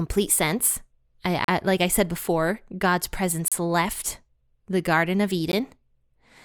complete sense. I, I, like I said before, God's presence left the Garden of Eden.